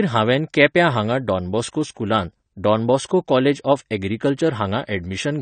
हांवेंन केप्यां हांगां डॉन बॉस्को स्कुलांत, Don Bosco college of agriculture हांगां एडमीशन